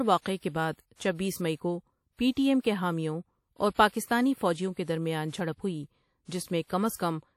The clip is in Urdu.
واقعے کے بعد چبیس مئی کو پی ٹی ایم کے حامیوں اور پاکستانی فوجیوں کے درمیان جھڑپ ہوئی جس میں کم از کم